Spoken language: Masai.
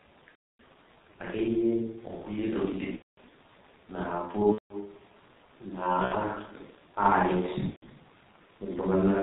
akeyie okulie tokiting napuo naa aret iltung'anak